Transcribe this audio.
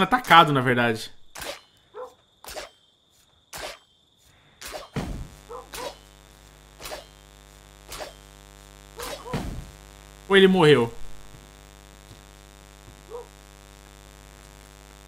atacado, na verdade. Ou ele morreu?